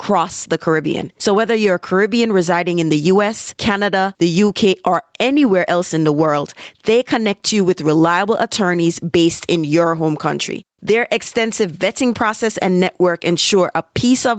across the Caribbean. So, whether you're a Caribbean residing in the US, Canada, the UK, or anywhere else in the world, they connect you with reliable attorneys based in your home country. Their extensive vetting process and network ensure a peace of